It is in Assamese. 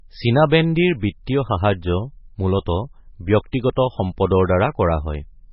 চীনা বেণ্ডীৰ বিত্তীয় সাহায্য মূলতঃ ব্যক্তিগত সম্পদৰ দ্বাৰা কৰা হয়।